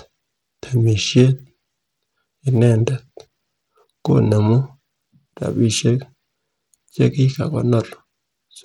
temishet inendet konemu rabishek chekikonor